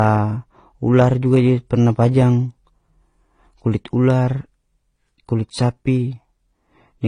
kapala ular juga dia perna pajang kulit ular kulit sapi deng